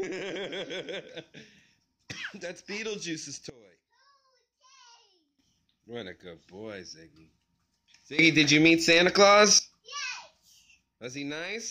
That's Beetlejuice's toy. Oh, what a good boy, Ziggy. Ziggy, did you meet Santa Claus? Yes. Was he nice?